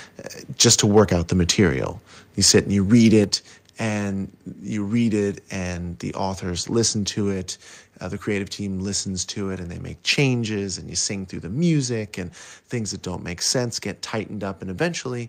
uh, just to work out the material. You sit and you read it and you read it and the authors listen to it uh, the creative team listens to it and they make changes and you sing through the music and things that don't make sense get tightened up and eventually